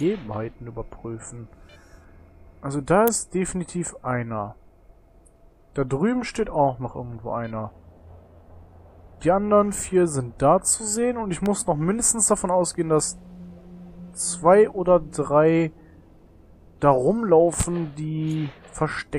Gegebenheiten überprüfen. Also da ist definitiv einer. Da drüben steht auch noch irgendwo einer. Die anderen vier sind da zu sehen und ich muss noch mindestens davon ausgehen, dass zwei oder drei da rumlaufen, die versteckt